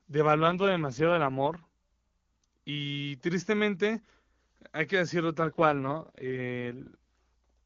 devaluando demasiado el amor. Y tristemente, hay que decirlo tal cual, ¿no? El,